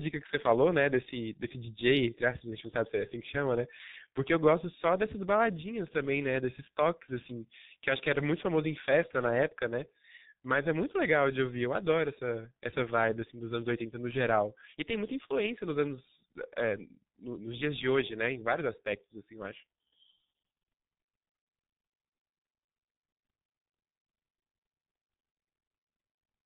dica que você falou, né, desse, desse DJ, entre aspas, a gente não sabe se é assim que chama, né? Porque eu gosto só dessas baladinhas também, né, desses toques, assim, que eu acho que era muito famoso em festa na época, né? Mas é muito legal de ouvir, eu adoro essa, essa vibe, assim, dos anos 80 no geral. E tem muita influência nos anos, é, no- nos dias de hoje, né? Em vários aspectos, assim, eu acho.